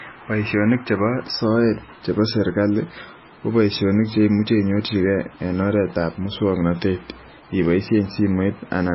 Boishonik cheboo soet cheboo sirikali koboishonik cheimuche inyorchikee en oreetab muswoknotet iboishen simoit anan